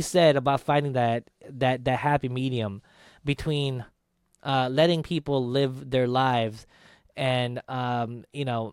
said about finding that that that happy medium between uh, letting people live their lives and um, you know